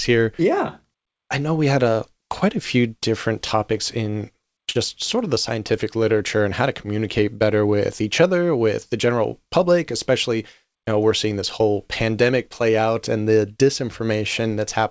here. Yeah. I know we had a quite a few different topics in just sort of the scientific literature and how to communicate better with each other, with the general public, especially you know, we're seeing this whole pandemic play out and the disinformation that's